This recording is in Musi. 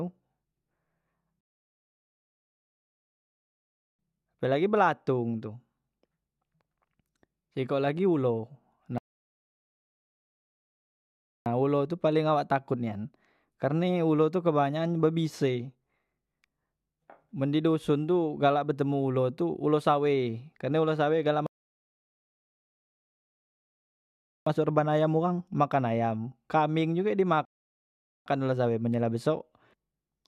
pelagi belatung tu sikok lagi ulo, nah ulo tu paling awak takut nian karne ulo tu kebanyakan bebise men di doson tu galak betemu ulo tu ulo saweh karne ulo saweh galak masok reban ayam wang, makan ayam, kambeng juge di makan ulo saweh men ye la beso,